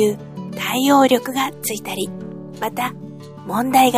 う対応力がついたりまた問題